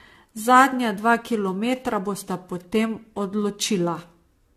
Zadnja dva kilometra bosta potem odločila.